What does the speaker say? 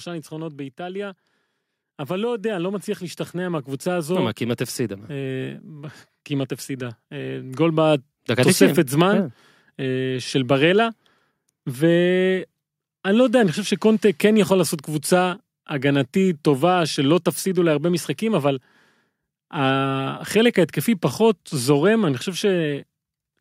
ניצחונות באיטליה, אבל לא יודע, לא מצליח להשתכנע מהקבוצה הזו. מה, כמעט הפסידה. אה, כמעט הפסידה. אה, גול בתוספת זמן כן. של ברלה, ואני לא יודע, אני חושב שקונטה כן יכול לעשות קבוצה הגנתית טובה, שלא תפסידו להרבה משחקים, אבל החלק ההתקפי פחות זורם, אני חושב ש...